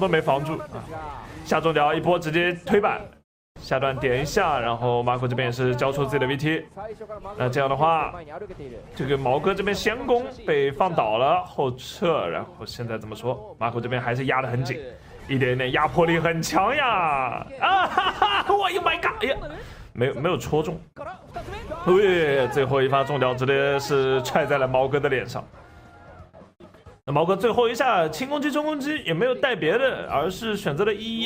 都没防住啊！下中条一波直接推板，下段点一下，然后马古这边也是交出自己的 vt。那这样的话，这个毛哥这边先攻被放倒了，后撤，然后现在怎么说？马古这边还是压得很紧。一点一点，压迫力很强呀！啊哈哈，我 哎呀，没有没有戳中，喂，最后一发重脚直接是踹在了毛哥的脸上。那毛哥最后一下轻攻击、重攻击也没有带别的，而是选择了 EX